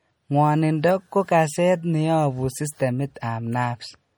Ng'wonindo ko kaseet neyobu systemit ab nerves